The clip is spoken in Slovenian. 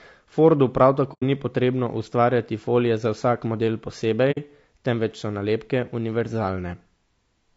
Fordu prav tako ni potrebno ustvarjati folije za vsak model posebej, temveč so nalepke univerzalne.